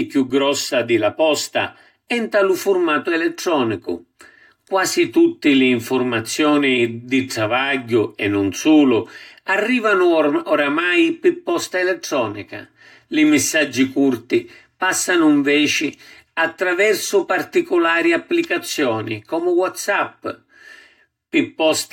chiù grossa di la posta è nta lu furmatu elettronicu. Quasi tutti li nfurmaziuni di travagghiu e nun sulu arrivanu oramai pi posta elettronica, li missaggi curti passanu nveci attraversu particulari applicazioni comu Whatsapp. Pi posta